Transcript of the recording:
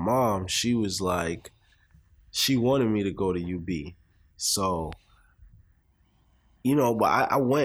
mom, she was like, she wanted me to go to UB. So, you know, but I, I went